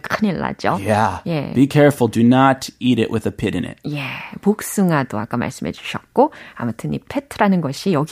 큰일 나죠. Yeah. 예. Be careful. Do not eat it with a pit in it. 예. 복숭아도 아까 말씀해 주셨고 아무튼 이 pet라는 것이